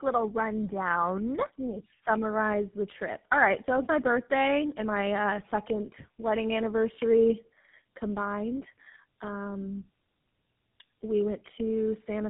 little rundown. Summarize the trip. All right. So it was my birthday and my uh, second wedding anniversary combined. Um, we went to Santa